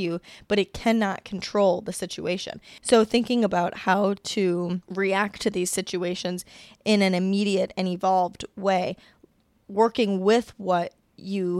you but it cannot control the situation so thinking about how to react to these situations in an immediate and evolved way working with what you